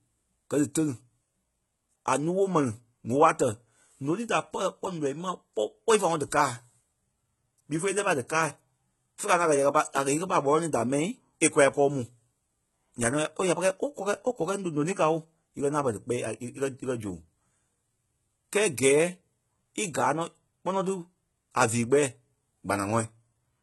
gɛ́ dí teli a nuu woo mɛni ŋ̀óo a tɛ̀ nônii da pɛlɛ kpɔ́ nɔii ma kpɔ́ kpɔ ífa ŋɔnɔ dí kaa. Before í lɛ́ɛ pai dí kâa fe e kɛ̀ ye pai ɓɔlɔnii da mɛi e kula íkɔɔ mu nyaa tɔnɔ ooo ya pɔri kɛi oo kɔkɛ̂ɛ oo kɔkɛ̂ɛ no- nônii ka ŋí oo. Í kɛ́ ŋaŋ pɛlɛ dí kpɛ a e- e- e kɛ̀- e kɛ̀ zoŋ. Kɛ́ɛ gɛɛ í gaa nɔ kpɔnɔ ti a vii kpɛɛ kpanaŋɔɔ.